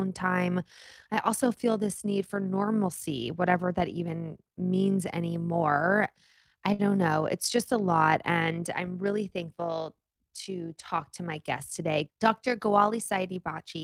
time. I also feel this need for normalcy, whatever that even means anymore. I don't know. It's just a lot. And I'm really thankful to talk to my guest today. Dr. Goali Saedi Bocci